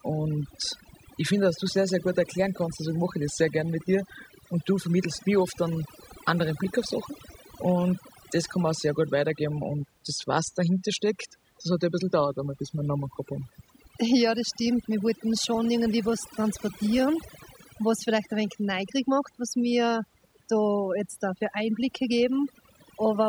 und ich finde, dass du sehr, sehr gut erklären kannst, deswegen also mache ich das sehr gern mit dir. Und du vermittelst mir oft dann anderen Blick auf Sachen. Und das kann man auch sehr gut weitergeben. Und das, was dahinter steckt, das hat ja ein bisschen gedauert, einmal, bis wir einen Namen gehabt haben. Ja, das stimmt. Wir wollten schon irgendwie was transportieren, was vielleicht ein wenig neugierig macht, was wir da jetzt dafür Einblicke geben, aber